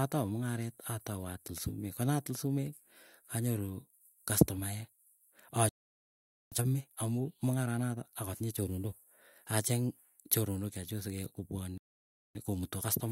atau mung'aret atou atil sumek. Konatil sumek anyoru customer ek achame ame mung'aranatak akatinye choronok, acheng choronok chechuk sikopwane komutwo customers,